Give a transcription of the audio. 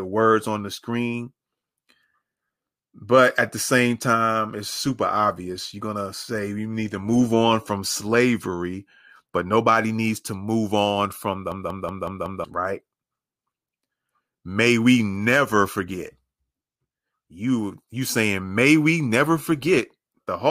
the words on the screen. But at the same time, it's super obvious. You're going to say you need to move on from slavery, but nobody needs to move on from the right? May we never forget. You you saying may we never forget the